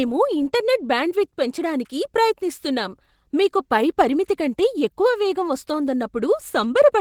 మేము internet bandwidth పెంచడానికి ప్రయత్నిస్తున్నాం, మీకు పై పరిమితి కంటే ఎక్కువ వేగం వస్తోందన్నప్పుడు సంబరపడ్డాం.